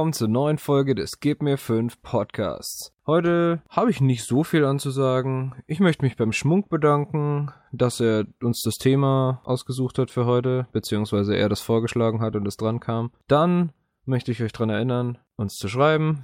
zur neuen Folge des Gib mir 5 Podcasts. Heute habe ich nicht so viel anzusagen. Ich möchte mich beim Schmunk bedanken, dass er uns das Thema ausgesucht hat für heute, beziehungsweise er das vorgeschlagen hat und es dran kam. Dann möchte ich euch dran erinnern, uns zu schreiben,